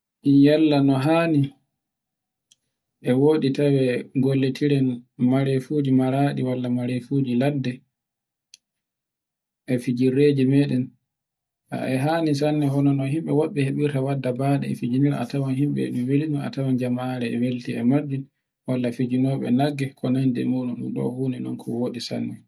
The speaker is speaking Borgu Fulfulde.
Yalla no haani e wodi tawe gollitire marefuji maraɗe malla marefuji ladde, e fijirleje meɗen e hani sanne hono no himbe nana himbe wobbe hebirta wadda bade e fijirlaje, a tawan himbe e fijirla holla fijinobe nagge ko nandi e moɗum un ɗo funa kowoɗi sanne.